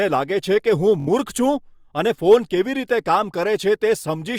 લાગે છે કે હું મૂર્ખ છું અને ફોન કેવી રીતે કામ કરે છે તે સમજી